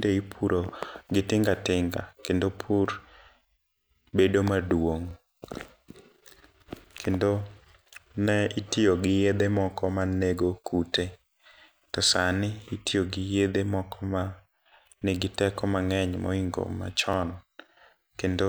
ipuro gi tingatinga kendo pur bedo maduong' . Kendo ne itiyo gi yedhe moko manego kute to sani itiyo gi yedhe moko ma nigi teko mang'eny moingo machon kendo